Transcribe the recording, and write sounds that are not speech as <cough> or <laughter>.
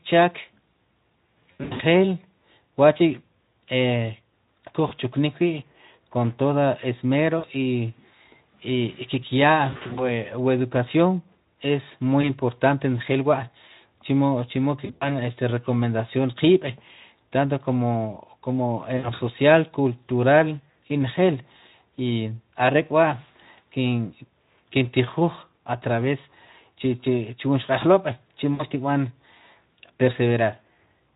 chaak njeel wa'chi' e kuj chuknik wi' kon todo esmero i <hesitation> i kikyaa' we, we educación es muy importante njel wa' chimo, chimo ki kb'an recomendación qiib' tanto komo en lo social kultural i njel i are'k'wa' kintijuuj a traves chu wu wxq'ajlob' chemo xtik b'an perseverar.